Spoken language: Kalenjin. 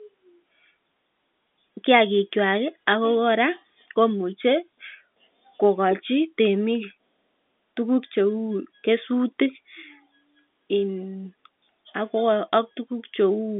kiyagik kwak ago kora komuche kogochi temik tuugk cheu kesutik ak tuguk cheu